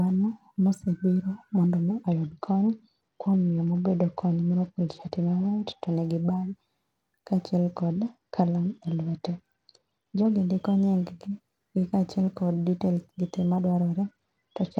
dhano mosebiro mondo mi oyud kony kuom miyo mobedo koni morwako shati ma white to nigi bag, kaachiel kod kalam e lwete. Jogi ndiko nying gi, gi kaachiel kod details gitee madwarore. To chal